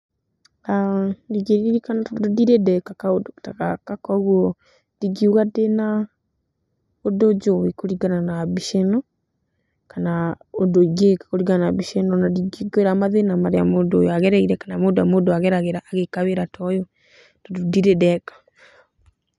Ndingĩririkana tondũ ndirĩ ndeka kaũndũ ta gaka kuũguo ndingiuga ndĩna ũndũ njũĩ kũringana na mbica ĩno, kana ũndũ ingĩka kũringana na mbica ĩno na ndingĩkwĩra mathĩna marĩa mũndũ ũyũ agereire kana marĩa mũndũ ageragĩra agĩka ũndũ ta ũyũ tondũ ndirĩ ndeka.